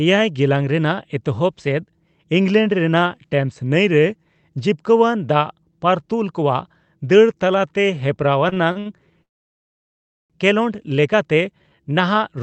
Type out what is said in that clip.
ᱮᱭᱟᱭ ᱜᱮᱞᱟᱝ ᱨᱮᱱᱟᱜ ᱮᱛᱚᱦᱚᱵ ᱥᱮᱫ ᱤᱝᱞᱮᱱᱰ ᱨᱮᱱᱟᱜ ᱴᱮᱢᱚᱥ ᱱᱟᱹᱭ ᱨᱮ ᱡᱤᱵᱠᱟᱹᱟᱱ ᱫᱟᱜᱽ ᱯᱟᱨᱛᱩᱞ ᱠᱚᱣᱟᱜ ᱫᱟᱹᱲ ᱛᱟᱞᱟᱛᱮ ᱦᱮᱯᱨᱟᱣ ᱟᱱᱟᱜ ᱠᱮᱞᱳᱰ ᱞᱮᱠᱟᱛᱮ ᱱᱟᱦᱟᱜ